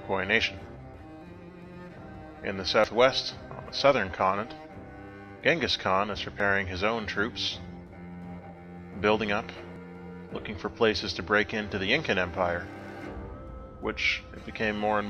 Iroquois nation. In the southwest, on the southern continent, Genghis Khan is preparing his own troops, building up, looking for places to break into the Incan Empire, which, it became more and